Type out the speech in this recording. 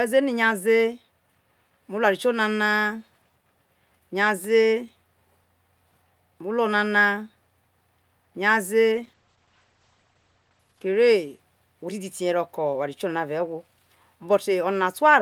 ze no nyaze ti lu eware tionana nyaze ti hu onana kere wo ti di tiehe ro ko oware tionana evao ewo reko onana tuo